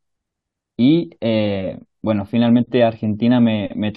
Y eh, bueno, finalmente Argentina me, me